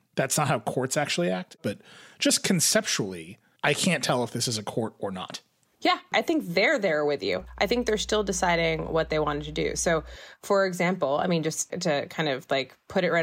that's not how courts actually act. But just conceptually, I can't tell if this is a court or not. Yeah, I think they're there with you. I think they're still deciding what they wanted to do. So, for example, I mean, just to kind of like put it right